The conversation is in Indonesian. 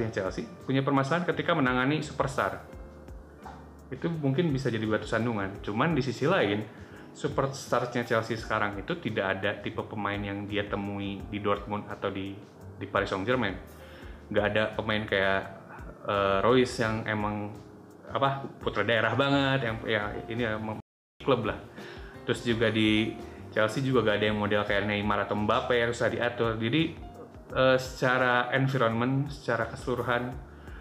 Chelsea punya permasalahan ketika menangani superstar itu mungkin bisa jadi batu sandungan cuman di sisi lain superstarnya Chelsea sekarang itu tidak ada tipe pemain yang dia temui di Dortmund atau di di Paris Saint Germain nggak ada pemain kayak uh, Royce yang emang apa putra daerah banget yang ya ini ya, memiliki klub lah terus juga di Chelsea juga gak ada yang model kayak Neymar atau Mbappe yang susah diatur jadi uh, secara environment secara keseluruhan